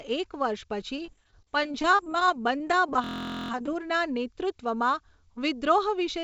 એક વર્ષ પછી પંજાબમાં બંદા બહાદુરના નેતૃત્વમાં વિદ્રોહ વિશે